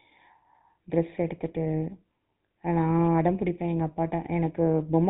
dress எடுத்துகிட்டு நான் அடம் பிடிப்பேன் எங்கள் அப்பாட்ட எனக்கு பொம்மை